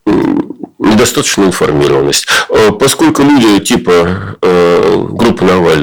недостаточная информированность. Э, поскольку люди типа э, группы